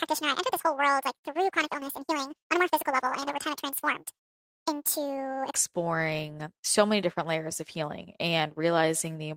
practitioner. I entered this whole world like through chronic illness and healing on a more physical level and over time it transformed into exploring so many different layers of healing and realizing the